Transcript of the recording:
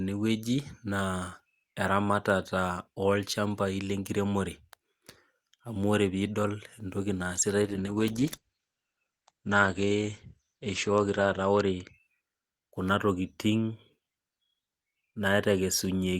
teneweji naa eramatata olchamapai lenkiremore. Amu ore pee idol entoki naasitae teneweji naa ore Kuna tokiting naatekesunyieki